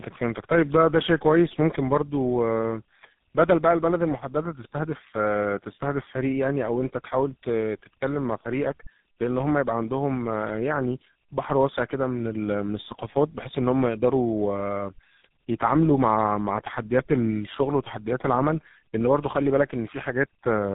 فهمتك طيب ده ده شيء كويس ممكن برضو آه، بدل بقى البلد المحددة تستهدف آه، تستهدف فريق يعني او انت تحاول ت- تتكلم مع فريقك في ان هم يبقى عندهم آه، يعني بحر واسع كده من ال- من الثقافات بحيث ان هم يقدروا آه، يتعاملوا مع مع تحديات الشغل وتحديات العمل لان برضو خلي بالك ان في حاجات